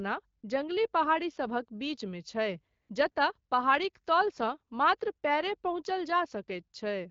जङ्गली पहाड़ीसभक बीचमे छै जतय पहाड़ीक तलसँ मात्र पयर पहुँचल जा सकैत छै।